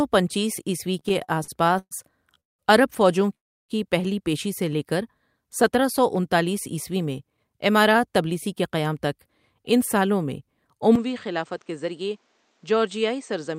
پنچیس عیسوی کے آس پاس عرب فوجوں کی پہلی پیشی سے لے کر سترہ سو انتالیس عیسوی میں امارات تبلیسی کے قیام تک ان سالوں میں اموی خلافت کے ذریعہ جارجیائی سرزمین پر